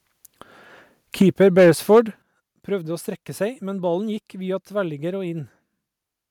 Keeper Beresford prøvde å strekke seg, men ballen gikk via tverrligger og inn.